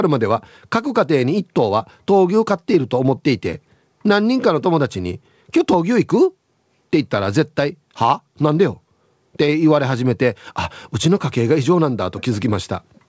るまでは各家庭に1頭は闘牛飼っていると思っていて何人かの友達に「今日闘牛行く?」って言ったら絶対「はなんでよ?」って言われ始めてあうちの家系が異常なんだと気づきました